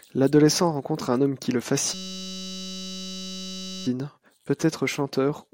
L'adolescent rencontre un homme qui le fascine, peut-être chanteur